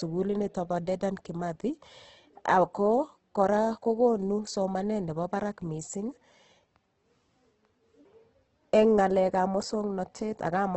sukulinito bo Dedan Kimathi ako kora kokonu somanet nebo barak mising' eng' ng'alekab mosong'natet akamoche